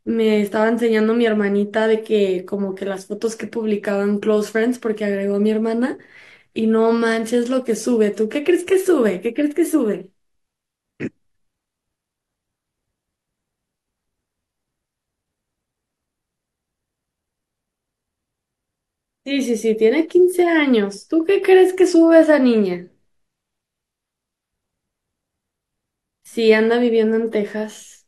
me estaba enseñando mi hermanita de que como que las fotos que publicaban Close Friends, porque agregó mi hermana, y no manches lo que sube. ¿Tú qué crees que sube? ¿Qué crees que sube? Sí, sí, sí, tiene 15 años. ¿Tú qué crees que sube esa niña? Sí, anda viviendo en Texas.